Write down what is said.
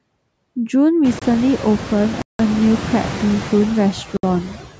June recently opened a new Crab Bee Hoon restaurant